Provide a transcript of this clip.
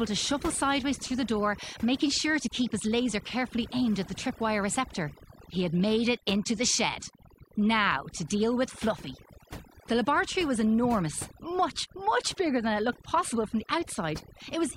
to shuffle sideways through the door, making sure to keep his laser carefully aimed at the tripwire receptor. He had made it into the shed. Now to deal with Fluffy. The laboratory was enormous, much, much bigger than it looked possible from the outside. It was